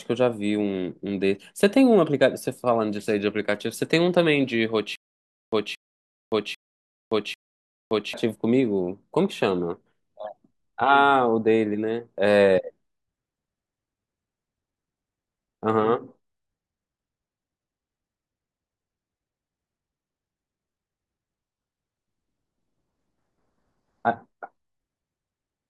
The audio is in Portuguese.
que eu já vi um, um desses. Você tem um aplicativo, você falando disso aí de aplicativo, você tem um também de rotina, aplicativo comigo? Como que chama? Ah, o dele, né? É, aham. Ah,